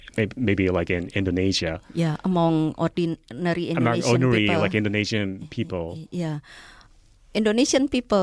maybe like in Indonesia. Yeah, among ordinary Indonesian among ordinary, people. like Indonesian people. Yeah, Indonesian people